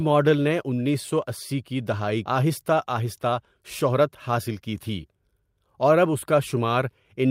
model نے انیس سو اسی کی دہائی آہستہ آہستہ شہرت حاصل کی تھی اور اب اس کا شمار